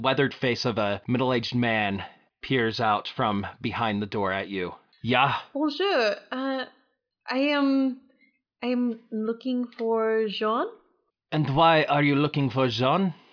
weathered face of a middle aged man peers out from behind the door at you. Yeah. Bonjour. Uh, I am. I am looking for Jean. And why are you looking for Jean?